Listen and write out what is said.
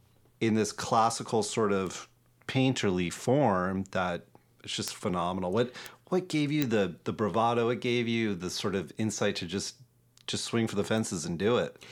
in this classical sort of painterly form that it's just phenomenal what what gave you the the bravado it gave you the sort of insight to just just swing for the fences and do it